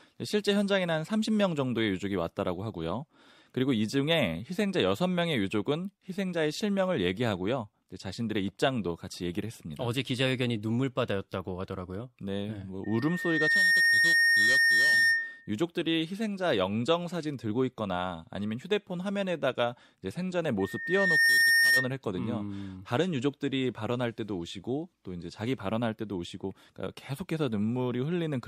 실제 현장에는 한 30명 정도의 유족이 왔다라고 하고요. 그리고 이 중에 희생자 6명의 유족은 희생자의 실명을 얘기하고요. 자신들의 입장도 같이 얘기를 했습니다. 어제 기자회견이 눈물바다였다고 하더라고요. 네, 네. 뭐 울음소리가 처음부터 계속 들렸고요. 음. 유족들이 희생자 영정 사진 들고 있거나 아니면 휴대폰 화면에다가 이제 생전의 모습 띄워놓고 이렇게 발언을 했거든요. 음. 다른 유족들이 발언할 때도 오시고 또 이제 자기 발언할 때도 오시고 그러니까 계속해서 눈물이 흘리는